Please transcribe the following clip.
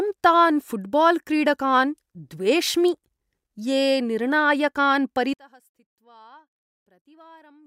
तान् फ़ुट्बाल्क्रीडकान् द्वेष्मि, ये निर्णायकान् परितः स्थित्वा, प्रतिवारं